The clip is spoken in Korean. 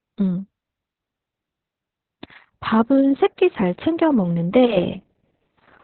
음. 밥은 새끼 잘 챙겨 먹는데,